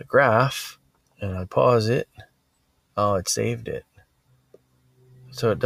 the graph and I pause it, oh, it saved it. So it